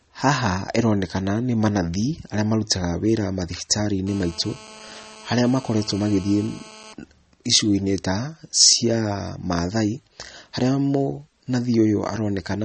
Haha ĩronekana nĩ manathi arĩa marutaga mawĩra mathibitarĩ-inĩ maitũ, harĩa makoretwo magĩthiĩ icigo-inĩ ta, cia maathai harĩa mũnathi ũyũ nĩ aronekana